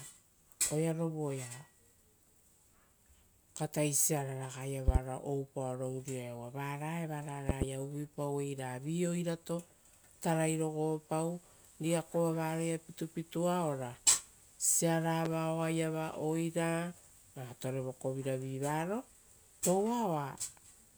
oearovu oea katai siara ragaiava ora oupaoro urioae, uva vara evara oaraia uvuipauei ra vi oirato tarai rogopau, riakova varoia pitupitua ora siara vao oaiava oira, ra torevoko vira vivaro toua oa